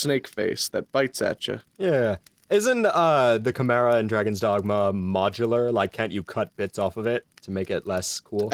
snake face that bites at you. Yeah, isn't uh the Chimera and Dragon's Dogma modular? Like, can't you cut bits off of it to make it less cool?